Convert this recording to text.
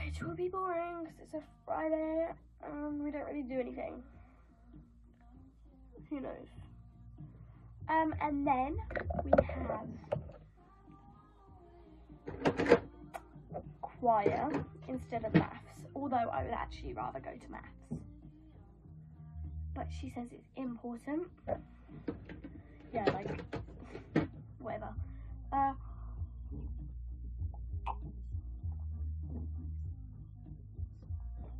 which will be boring because it's a friday um, we don't really do anything. Who knows? Um, and then we have choir instead of maths, although I would actually rather go to maths. But she says it's important. Yeah, like, whatever. Uh,